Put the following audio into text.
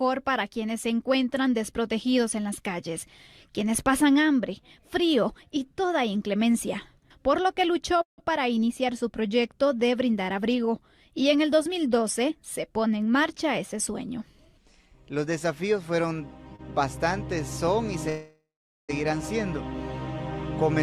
para quienes se encuentran desprotegidos en las calles, quienes pasan hambre, frío y toda inclemencia, por lo que luchó para iniciar su proyecto de brindar abrigo, y en el 2012 se pone en marcha ese sueño. Los desafíos fueron bastantes, son y seguirán siendo.